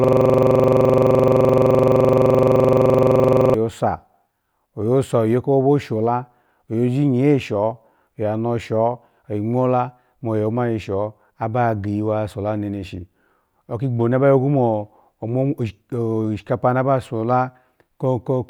hola, oyosa, oyosa oyi yokobobo sholo, ojoji nye sho, oya no sho oyi ngmola me oyo mani sho aba giyiwa yasola neneshi, oki gbo naba yogwu mo ongmo ah ishikapa naba sala ko ko